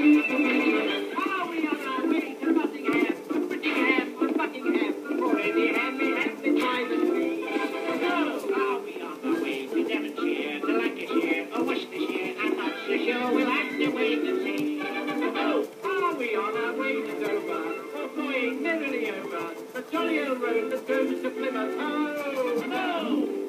Jolly old road that goes to Plymouth. Oh, no!